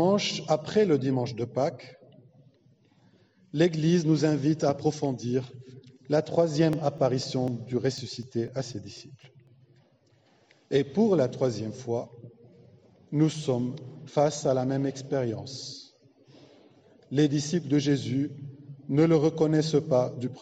dimanche, après le dimanche de Pâques, l'Église nous invite à approfondir la troisième apparition du ressuscité à ses disciples. Et pour la troisième fois, nous sommes face à la même expérience. Les disciples de Jésus ne le reconnaissent pas du